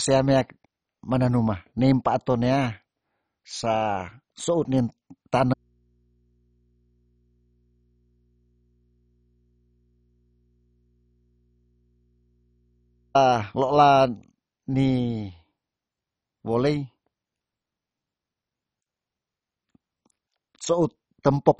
esea meak menenumah neim paato nea sa sout nin tanem lonala lolan ni wolei seut tempok